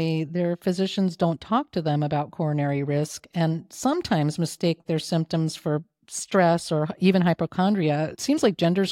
their physicians don't talk to them about coronary risk and sometimes mistake their symptoms for stress or even hypochondria. It seems like gender's